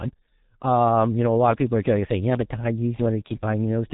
Um, you know, a lot of people are going to say, yeah, but Todd, you want to keep buying real estate.